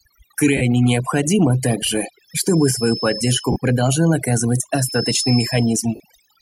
Крайне необходимо также, чтобы свою поддержку продолжал оказывать Остаточный механизм.